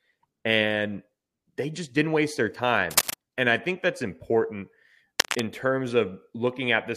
And they just didn't waste their time and I think that's important in terms of looking at this